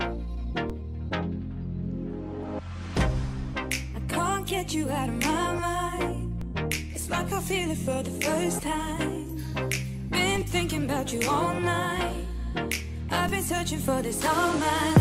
can't get you out of my mind It's like I feel it for the first time Been thinking about you all night I've been searching for this all my